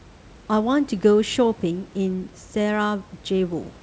I want to Go Shopping in Sarajevo